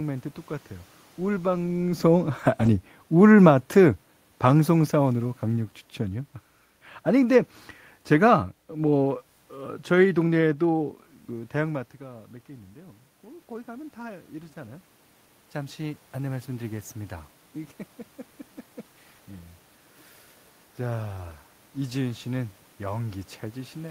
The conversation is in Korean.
멘트 똑같아요. 울 방송 아니 울마트 방송 사원으로 강력 추천이요. 아니 근데 제가 뭐 어, 저희 동네에도 그 대형마트가 몇 개 있는데요. 어, 거기 가면 다 이러잖아요. 잠시 안내 말씀드리겠습니다. 예. 자, 이지은 씨는 연기 찰지시네.